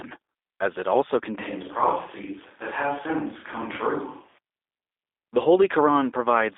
as it also contains prophecies that have since come true. The Holy Quran provides